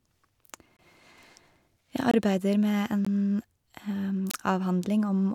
Jeg arbeider med en avhandling om